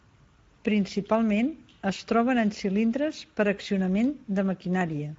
Principalment, es troben en cilindres per accionament de maquinària.